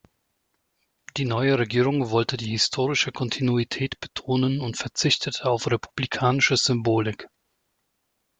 Die neue Regierung wollte die historische Kontinuität betonen und verzichtete auf republikanische Symbolik.